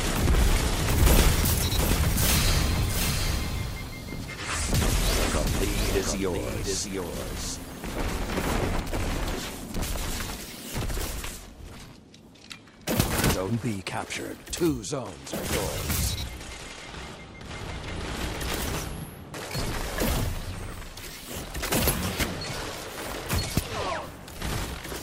lead is yours. Zone B captured. Two zones are yours.